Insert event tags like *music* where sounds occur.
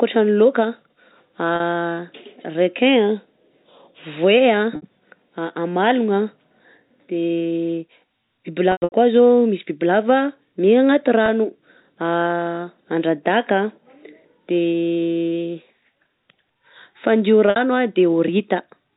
ankaotran'ny laoka an: *hesitation* requin, voe, amalogna, de *hesitation* bibilava koà zao misy bibilava miegna agnaty rano, *hesitation* andradaka, de *hesitation* fandio rano, de aorita.